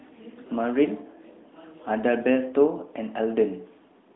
Myrl Adalberto and Alden